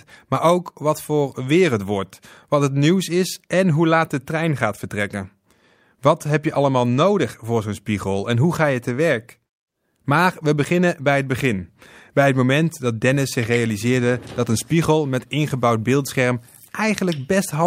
maar ook wat voor weer het wordt, wat het nieuws is en hoe laat de trein gaat vertrekken. Wat heb je allemaal nodig voor zo'n spiegel en hoe ga je te werk? Maar we beginnen bij het begin. Bij het moment dat Dennis zich realiseerde dat een spiegel met ingebouwd beeldscherm eigenlijk best handig